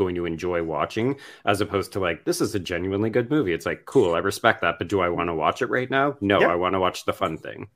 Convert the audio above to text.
going to enjoy watching, as opposed to like this is a genuinely good movie. It's like cool, I respect that, but do I want to watch it right now? No, I want to watch the fun thing.